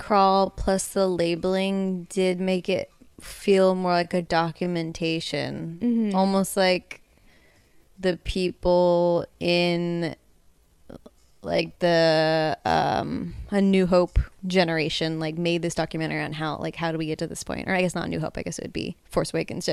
crawl plus the labeling did make it feel more like a documentation. Mm-hmm. Almost like the people in like the um a new hope generation like made this documentary on how like how do we get to this point or i guess not new hope i guess it would be force awakens